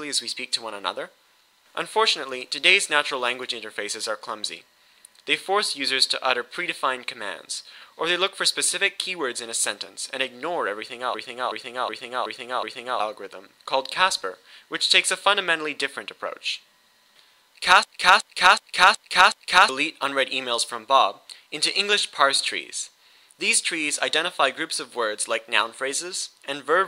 as we speak to one another? Unfortunately, today's natural language interfaces are clumsy. They force users to utter predefined commands, or they look for specific keywords in a sentence and ignore everything else. algorithm, called Caspar, which takes a fundamentally different approach. Caspar delete unread emails from Bob into English parse trees. These trees identify groups of words like noun phrases and verb